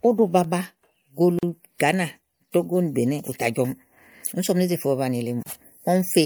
óɖo baba go ulu Gàánà, Togo Bènɛ́ɛ, ù tà jɔ̀ɔmíì úni sú ɔmi né zè fè ubabanì èle mùù. ɔmfè